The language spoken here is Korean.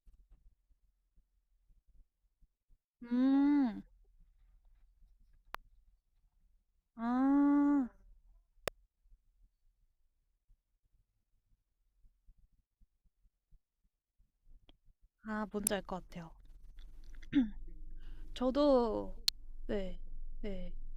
음, 아, 아, 뭔지 알 것 같아요. 저도, 네. 네.